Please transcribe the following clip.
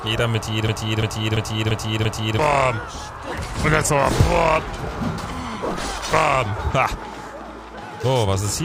jeder mit jedem Boah, und jetzt nochmal. Boah, bam. Ha. So, was ist